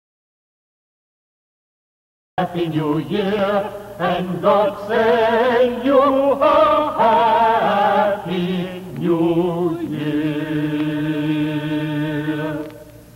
happy new year. And God send you a happy new year.